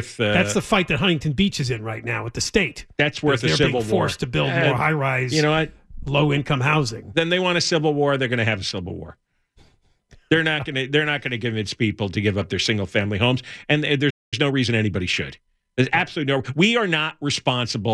worth. Uh, that's the fight that Huntington Beach is in right now with the state. That's worth they're, a civil being forced war. to build more high rise. You know what? Low income housing. Then they want a civil war. They're going to have a civil war. They're not going to they're not going to convince people to give up their single family homes, and there's no reason anybody should. There's absolutely no. We are not responsible